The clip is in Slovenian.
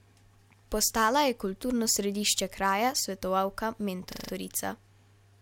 Postala je kulturno središče kraja, svetovalka, mentorica.